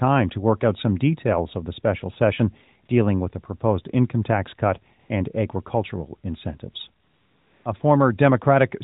time to work out some details of the special session dealing with the proposed income tax cut and agricultural incentives. A former Democratic